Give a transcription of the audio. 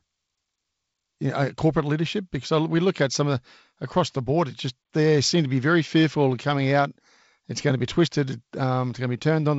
You know, uh, corporate leadership? Because we look at some of the, across the board, it just they seem to be very fearful of coming out. It's going to be twisted. Um, it's going to be turned on